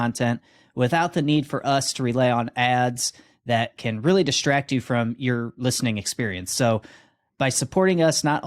content without the need for us to rely on ads that can really distract you from your listening experience. So by supporting us, not